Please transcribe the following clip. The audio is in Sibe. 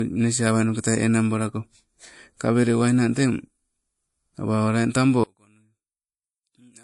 nes awainoketai enamba lako kauleleuwai nang teng, awa oula eng taboo konuing, ninaloda